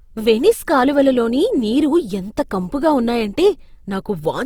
Venice కాలువలలోని నీరు ఎంత కంపుగా ఉన్నాయంటే నాకు వాంతి